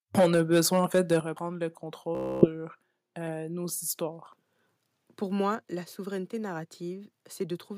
on a besoin en fait de reprendre le contrôle sur euh, nos histoires. Pour moi, la souveraineté narrative, c'est de trouver